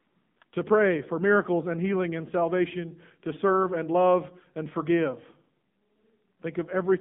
to pray for miracles and healing and salvation, to serve and love and forgive. Think of everything